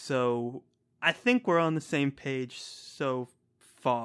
so I think we're on the same page so